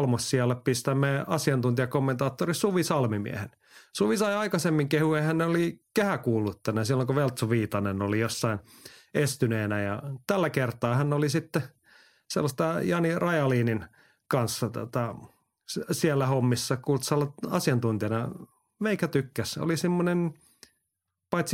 kolmas siellä pistämme asiantuntijakommentaattori Suvi Salmimiehen. Suvi sai aikaisemmin kehua, hän oli kehäkuuluttana silloin, kun Veltsu Viitanen oli jossain estyneenä. Ja tällä kertaa hän oli sitten sellaista Jani Rajaliinin kanssa tota, siellä hommissa kultsalla asiantuntijana. Meikä tykkäs. Oli semmoinen paitsi